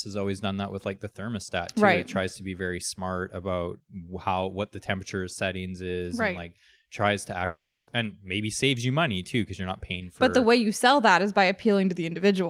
has always done that with like the thermostat too. Right. It tries to be very smart about how what the temperature settings is right. and like tries to actually and maybe saves you money too because you're not paying for But the way you sell that is by appealing to the individual.